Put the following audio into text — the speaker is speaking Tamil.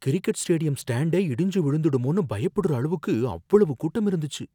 கிரிக்கெட் ஸ்டேடியம் ஸ்டாண்டே இடிஞ்சு விழுந்துடுமோன்னு பயப்புடற அளவுக்கு அவ்வளவு கூட்டம் இருந்துச்சு.